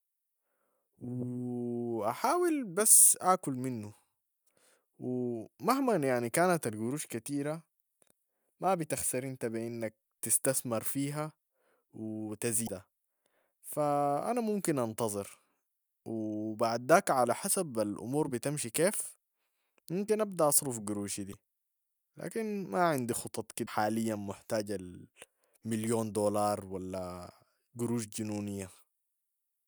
و احاول بس اكل منو و مهما يعني كانت القروش كتيرة ما بتخسر انت بانك تستثمر فيها و تزيدها، ف- انا ممكن انتظر و بعد داك على حسب الامور بتمشي كيف، امكن ابدأ اصرف القروش دي، لكن ما عندي خطط كده حاليا محتاجة ال- مليون دولار ولا قروش جنونية.